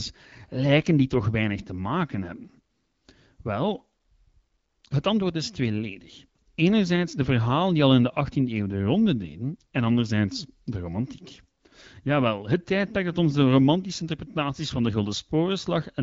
lijken die toch weinig te maken hebben. Wel, het antwoord is tweeledig. Enerzijds de verhalen die al in de 18e eeuw de ronde deden, en anderzijds de romantiek. Jawel, het tijdperk dat ons de romantische interpretaties van de Gulden Sporenslag en